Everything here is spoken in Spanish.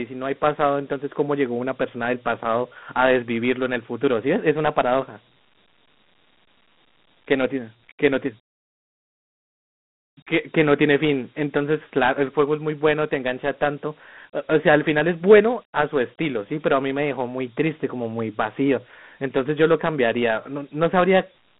y si no hay pasado, entonces ¿cómo llegó una persona del pasado a desvivirlo en el futuro? ¿Sí ves? Es una paradoja. que no tiene, que no tiene, que, que no tiene fin. Entonces, claro, el juego es muy bueno, te engancha tanto. O, o sea, al final es bueno a su estilo, sí, pero a mí me dejó muy triste, como muy vacío. Entonces yo lo cambiaría. No, no sabría